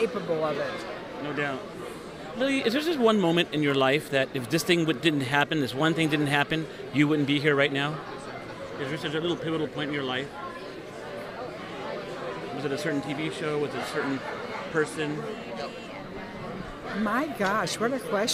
capable of it. No doubt. Lily, is there just one moment in your life that if this thing didn't happen, this one thing didn't happen, you wouldn't be here right now? Is there such a little pivotal point in your life? Was it a certain TV show? Was it a certain person? My gosh, what a question.